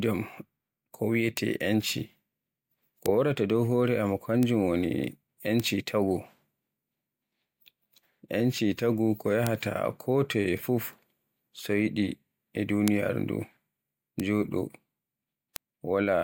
ko wiyeete yenci, ko waraata dow hore am kanjum woni, yenci taagu. Yenci taagu kon yahde kotoye fuf to yiɗi e duniyaaru ndu joɗo wala